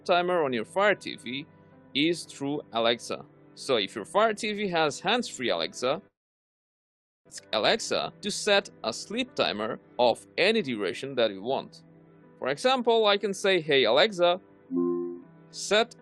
timer on your Fire TV is through Alexa. So if your Fire TV has hands-free Alexa, ask Alexa to set a sleep timer of any duration that you want. For example, I can say, hey Alexa, set